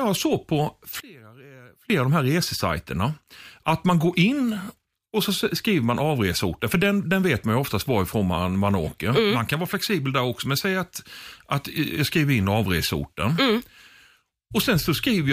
göra så på flera, eh, flera av de här resesajterna. Att man går in och så skriver man avreseorten. för den, den vet man ju oftast varifrån man, man åker. Mm. Man kan vara flexibel där också, men säg att, att jag skriver in avreseorten. Mm. Och sen så skriver